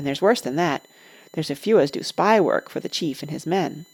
there's worse than that. There's a few as do spy work for the chief and his men.